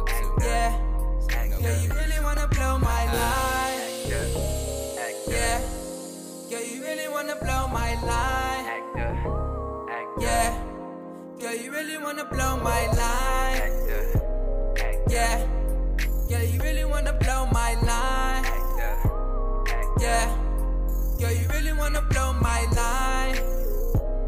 really wanna blow my line. Actor, Yeah. Girl, you really wanna blow my line. Actor, Yeah. Girl, you really wanna blow